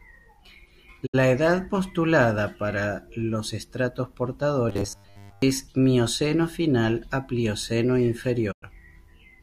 La edad postulada para los estratos portadores es Mioceno final a Plioceno inferior.